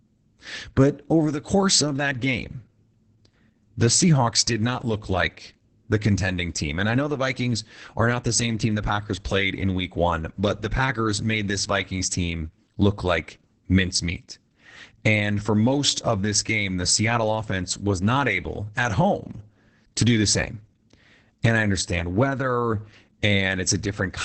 But over the course of that game, the Seahawks did not look like the contending team. And I know the Vikings are not the same team the Packers played in week one, but the Packers made this Vikings team look like mincemeat. And for most of this game, the Seattle offense was not able at home to do the same. And I understand weather and it's a different